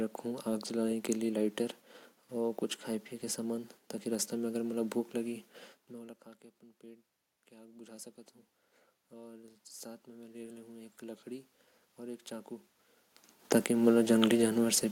में आग जलाये बर लाइटर होही। खाये के कुछ सामान होही। अपन साथ एक लकड़ी भी रखूं अउ एक टो चाकूओं रखूं। जो कि मुझे जंगली जानवर मन से